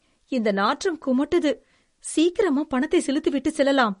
இந்த நாற்றும் குமட்டுது. சீக்கிரமா பணத்தை செலுத்திவிட்டு செல்லலாம்.